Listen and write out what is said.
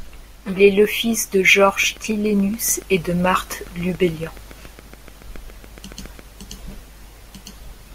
Il est le fils de Georges Tilenus et de Marthe Lubelian.